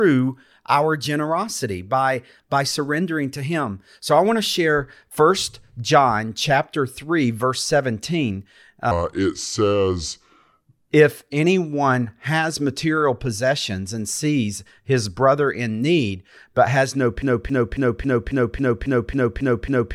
through our generosity by by surrendering to him. So I want to share first John chapter 3 verse 17. Uh, it says, if anyone has material possessions and sees his brother in need, but has no pity